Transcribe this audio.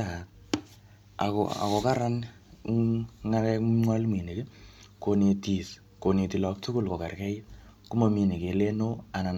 ago karan ng'alek en mwalimuinik konetis koneti logok tugul kokerkeit komomi nekelen oo anan